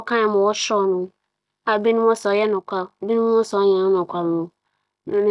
kwan a wͻfaa do hyehyɛɛ mbra a odzii kan maa Ghana nna kwan a wͻfaa do hun dza oye na dza omo a otwar dɛ ͻba mu, ntsi dɛm